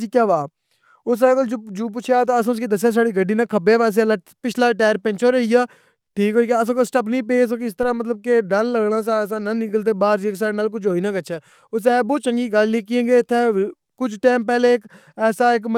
جی کے ہوا اس اسیں جوں پُچھییا اس اسکی دسیا ساڑی گڈّی نے کھّبے پاسے آلا پچھلا ٹیر پنگچر ہوئ یا ٹھیک ھوئ یا اسیں کول اسٹیپنی پیئس اوکی اس طرح مطلب کہ ڈر لگنا سا اساں نا نکلتے باہرجے ساڑے نال کچھ ہوئ نا گچھے اس آخیا بوں چنگی َگل ای کیاں کے اتھے کچھ ٹیم پہلےاک ایسا اک